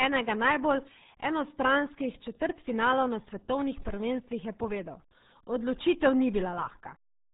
enega najbolj enostranskih četrtfinalov na svetovnih prvenstvih je povedal: "Odločitev ni bila lahka.